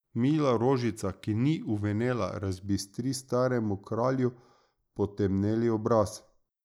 Mila rožica, ki ni uvenela, razbistri staremu kralju potemneli obraz.